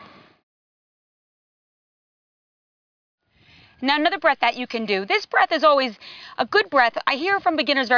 Now another breath that you can do. This breath is always a good breath. I hear from beginners very